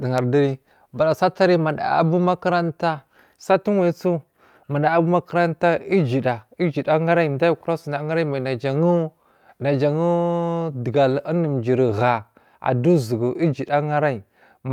duhiriduri bada saturi vnanaya a buwu makaranta satuwayisu mara abu makaranta ujida ujia angaranyi dayikura suni angaranyi mai jan wu duwogal unurijiriha a dowu uzugu ujida argaranyi